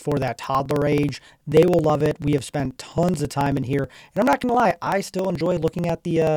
for that toddler age. They will love it. We have spent tons of time in here, and I'm not gonna lie, I still enjoy looking at the uh,